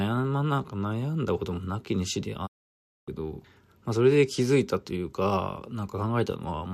悩まな、悩んだこともなきにしりあけど、まあ、それで気づいたというか、なんか考えたのは、ま